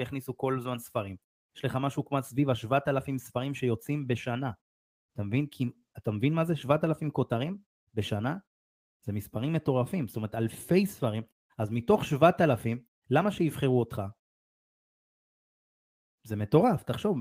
יכניסו כל זמן ספרים, יש לך משהו כמו סביב ה-7,000 ספרים שיוצאים בשנה, אתה מבין, כי, אתה מבין מה זה 7,000 כותרים בשנה? זה מספרים מטורפים, זאת אומרת אלפי ספרים, אז מתוך 7,000, למה שיבחרו אותך? זה מטורף, תחשוב,